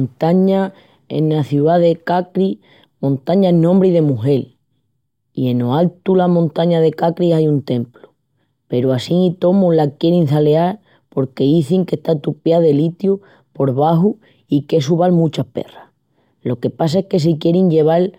Montaña, ena ciá de Caçris, Montáña es nombri de mugel. I eno altu la montaña de Caçris ai un templu. Peru assín i tó, mo-la quierin çaleal porque izin qu'está tupía de litiu por baxu i qu'essu val muchas perras. Lo que passa es que se quierin lleval